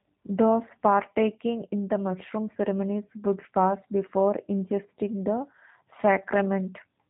Those partaking in the mushroom ceremonies would fast before ingesting the sacrament.